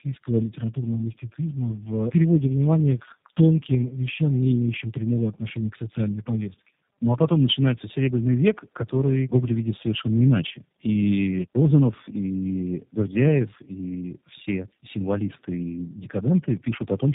российского литературного мистицизма, в переводе внимания к тонким вещам, не имеющим прямого отношения к социальной повестке. Ну а потом начинается Серебряный век, который Гоголь видит совершенно иначе. И Розанов, и Бердяев, и все символисты и декаденты пишут о том,